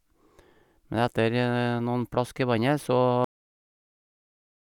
Men etter noen plask i vannet så